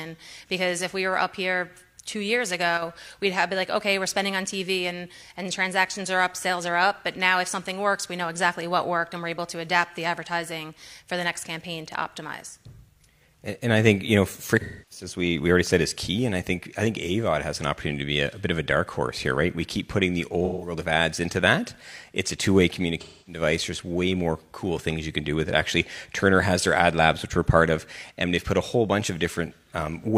Because if we were up here two years ago, we'd have be like, okay, we're spending on TV and, and transactions are up, sales are up, but now if something works, we know exactly what worked and we're able to adapt the advertising for the next campaign to optimize. And, I think you know frictionless, as we, we already said, is key. And I think I think AVOD has an opportunity to be a, a bit of a dark horse here, right? We keep putting the old of ads into that. It's a two way communication device. There's way more cool things you can do with it. Actually, Turner has their ad labs, which we're part of, and they've put a whole bunch of different um,